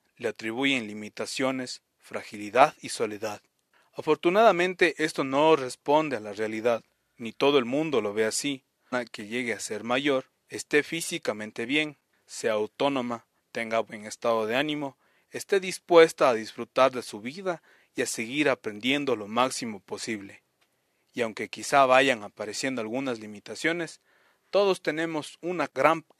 le atribuyen limitaciones, fragilidad y soledad. Afortunadamente esto no responde a la realidad, ni todo el mundo lo ve así. que llegue a ser mayor esté físicamente bien, sea autónoma, tenga buen estado de ánimo esté dispuesta a disfrutar de su vida y a seguir aprendiendo lo máximo posible. Y aunque quizá vayan apareciendo algunas limitaciones, todos tenemos una gran